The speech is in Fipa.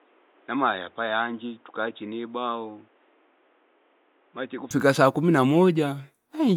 na maya pa yannji tukachina ibao mara chikufika saa kumi na moja naingila